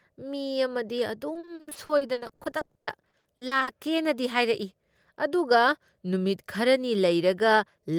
ꯃꯤ ꯑꯃꯗꯤ ꯑꯗꯨꯝ ꯁꯣꯏꯗꯅ ꯈꯨꯗꯛꯇ ꯂꯥꯛꯀꯦꯅꯗꯤ ꯍꯥꯏꯔꯛꯏ ꯑꯗꯨꯒ ꯅꯨꯃꯤꯠ ꯈꯔꯅꯤ ꯂꯩꯔꯒ